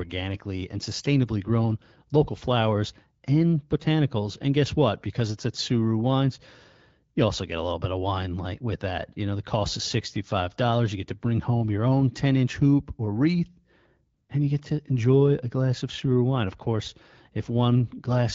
organically and sustainably grown local flowers and botanicals. And guess what? Because it's at Suhru Wines, you also get a little bit of wine like with that. You know, the cost is $65. You get to bring home your own 10 inch hoop or wreath and you get to enjoy a glass of Suhru wine. Of course, if one glass